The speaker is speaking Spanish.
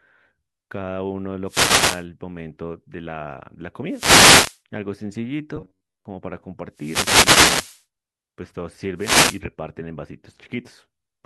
cada uno lo coma al momento de la, la comida. Algo sencillito, como para compartir, estilo, pues todos sirven y reparten en vasitos chiquitos.